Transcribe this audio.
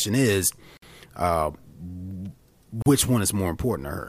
is, uh, which one is more important to her,